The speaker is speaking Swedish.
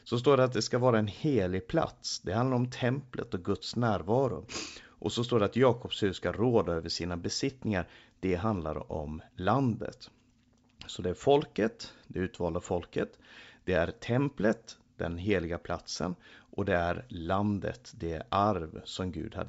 Så står det att det ska vara en helig plats. Det handlar om templet och Guds närvaro. Och så står det att Jakobshus ska råda över sina besittningar. Det handlar om landet. Så det är folket, det utvalda folket. Det är templet, den heliga platsen. Och det är landet, det arv som Gud hade